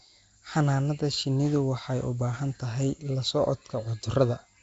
Xannaanada shinnidu waxay u baahan tahay la socodka cudurrada.